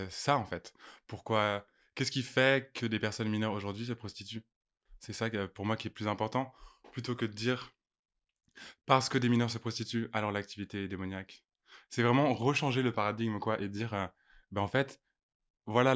ça, en fait. Pourquoi Qu'est-ce qui fait que des personnes mineures aujourd'hui se prostituent C'est ça pour moi qui est plus important, plutôt que de dire parce que des mineurs se prostituent, alors l'activité est démoniaque. C'est vraiment rechanger le paradigme quoi et dire euh, ben en fait voilà